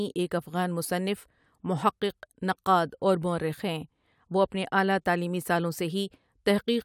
ایک افغان مصنف ، محقق ، نقاد اور مؤرخ ہیں وہ اپنے اعلی تعلیمی سالوں سے ہی تحقیقی